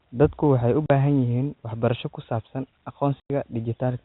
Dadku waxay u baahan yihiin waxbarasho ku saabsan aqoonsiga dhijitaalka